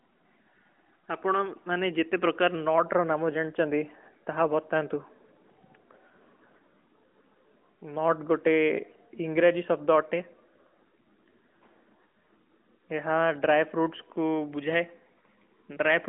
ଅପନୋଂ ମୈଂନେ ଜିତେ ପ୍ରକାର ନୌଟ ରୋ ନାମୋ ଜନ ଚାନ ଦେ, ତହା ବହୁତ ତାନତୁ। ନୌଟ ଗୋଟେ ଇଂଗ୍ରେଜୀ ସବ୍ଦୋ ଅଟେ। ଯହା ଡ୍ରାଇଫ ରୂଟ୍ସ କୋ ବୁଝଏ। ଡ୍ରାଇଫ